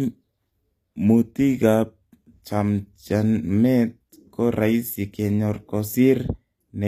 kaimutig ab chamnjamet ko raisi kenyor kosir ne